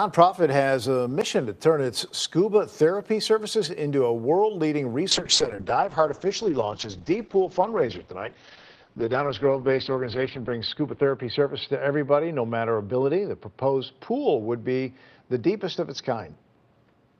nonprofit has a mission to turn its scuba therapy services into a world-leading research center. Diveheart officially launches Deep Pool fundraiser tonight. The Downers Grove-based organization brings scuba therapy service to everybody, no matter ability. The proposed pool would be the deepest of its kind.